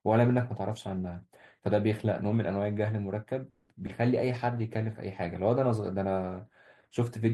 ولا منك ما تعرفش عنها فده بيخلق نوع من انواع الجهل المركب بيخلي اي حد يتكلم في اي حاجه لو ده انا صغ- ده انا شفت فيديو